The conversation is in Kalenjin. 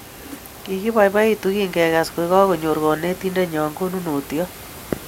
Kogipoipoitu kingegas koek konyor kanetindennyo konunot